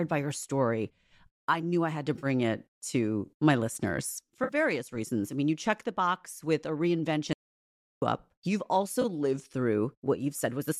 by your story. I knew I had to bring it to my listeners for various reasons. I mean, you check the box with a reinvention up. You've also lived through what you've said was the